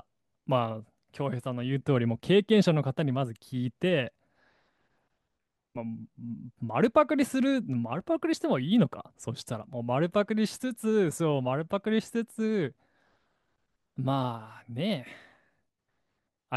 まあ、京平さんの言う通り、もう経験者の方にまず聞いて、まあ、ま丸パクリする、丸パクリしてもいいのかそしたら、もう丸パクリしつつ、そう、丸パクリしつつ、まあね、あ